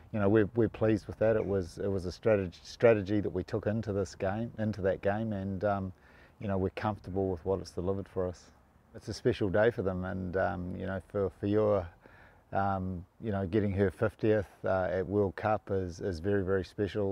you know, we're, we're pleased with that. It was it was a strategy strategy that we took into this game, into that game, and um, you know, we're comfortable with what it's delivered for us. It's a special day for them, and um, you know, for for your um, you know, getting her 50th uh, at World Cup is, is very, very special.